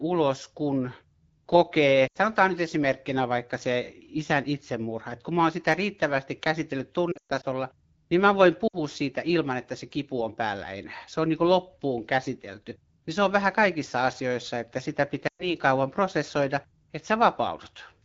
ulos, kun kokee, sanotaan nyt esimerkkinä vaikka se isän itsemurha, että kun mä oon sitä riittävästi käsitellyt tunnetasolla, niin mä voin puhua siitä ilman, että se kipu on päällä enää. Se on niin loppuun käsitelty. Niin se on vähän kaikissa asioissa, että sitä pitää niin kauan prosessoida, että sä vapaudut.